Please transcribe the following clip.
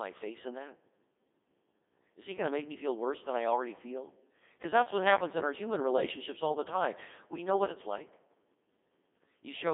my face in that? Is he going to make me feel worse than I already feel? Because that's what happens in our human relationships all the time. We know what it's like. You show